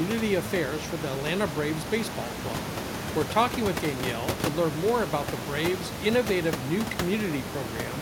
Community Affairs for the Atlanta Braves Baseball Club. We're talking with Danielle to learn more about the Braves' innovative new community program,